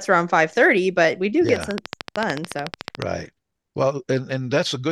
around five thirty, but we do yeah. get some sun. So right. Well, and, and that's a good